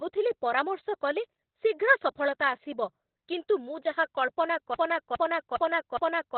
ଭାବୁଥିଲି ପରାମର୍ଶ କଲେ ଶୀଘ୍ର ସଫଳତା ଆସିବ, କିନ୍ତୁ ମୁଁ ଯାହା କଳ୍ପନା